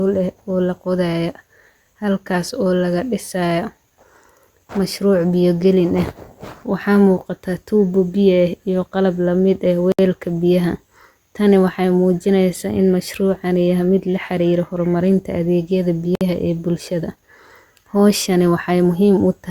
dhul eh oo la quudaaya halkaas oo laga dhisaa mashruuc biyogelin ah. Waxaa muuqata tuubo biye iyo qalab la mid ee weylka biyaha. Tani waxay muujinaysa in mashruucani yahay mid la xiriira hormarinta adeegyada biyaha ee bulshada. Hooshani waxay muhiim u